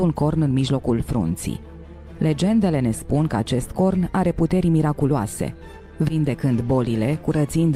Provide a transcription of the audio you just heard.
un corn în mijlocul frunții. Legendele ne spun că acest corn are puteri miraculoase, vindecând bolile, curățind